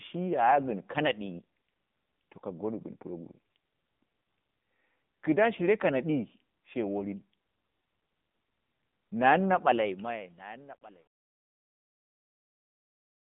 shi ya'ha gɨn kanadi to ko gode gɨn proguru, kida shire kanadi, she worin, nani na balai mai nani na balai na al ampani